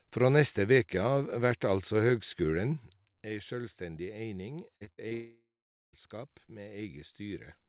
Frå neste veke av vert altså høgskulen ei sjølvstendig eining , eit aksjeselskap med eige styre.